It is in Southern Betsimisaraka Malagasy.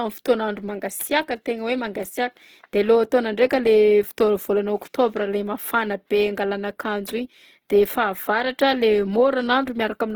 amin'ny fotoana andro mangasiaka tegna hoe mangasiaka, de lohataona ndraika le fotoana volana octobre le mafana be angalana ankanjo i, de fahavaratra le môranandro miaraka aminà